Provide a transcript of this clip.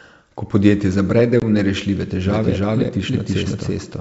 Ko podjetje zabrede v nerešljive težave, letiš na cesto.